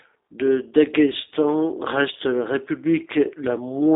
Le Daghestan reste la république la moins